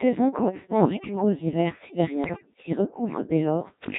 saison correspond au rigoureux hiver sibérien qui recouvre dès lors toute